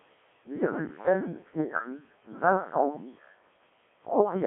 huit rue Camille Pietri, vingt, cent dix, Propriano